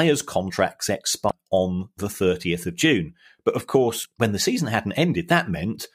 players' contracts expire on the 30th of June. But of course, when the season hadn't ended, that meant